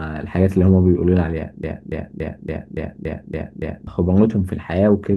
الحاجات اللي هم بيقولوا لي عليها خبرتهم في الحياه وكده